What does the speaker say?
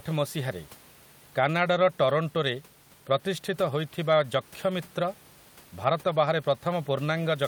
ମସିହାରେ, କାନାଡାର ଟରଣ୍ଟୋରେ ପ୍ରତିଷ୍ଠିତ ହୋଇଥିବା ଯକ୍ଷମିତ୍ର, ଭାରତ ବାହାରେ ପ୍ରଥମ ପୂର୍ଣ୍ଣାଙ୍ଗ